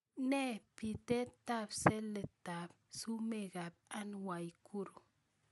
Nee bitetab saletap sumekap Ann Waiguru